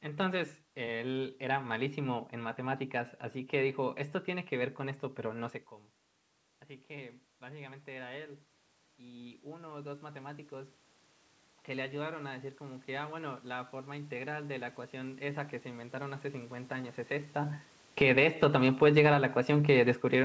Entonces, él era malísimo en matemáticas, así que dijo, esto tiene que ver con esto, pero no sé cómo. Así que básicamente era él y uno o dos matemáticos que le ayudaron a decir como que, ah, bueno, la forma integral de la ecuación esa que se inventaron hace 50 años es esta, que de esto también puedes llegar a la ecuación que descubrieron